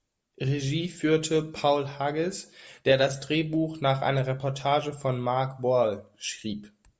Regie führte Paul Haggis, der das Drehbuch nach einer Reportage von Mark Boal schrieb.